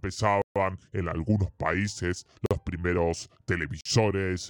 empezaban en algunos países los primeros televisores